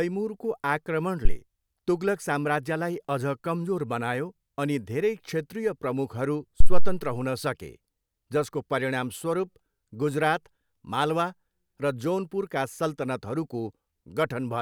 तैमुरको आक्रमणले तुगलक साम्राज्यलाई अझ कमजोर बनायो अनि धेरै क्षेत्रीय प्रमुखहरू स्वतन्त्र हुन सके, जसको परिणामस्वरूप गुजरात, मालवा र जोनपुरका सल्तनतहरूको गठन